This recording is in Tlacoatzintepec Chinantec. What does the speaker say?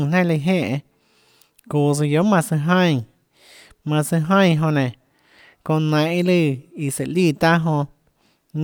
jnanà lùã jenè çoå tsøã guiohà manã søã jaínã manã søã jaínã jonã nénå çounã nainhå iâ lùã iã sùhå líã taâ jonã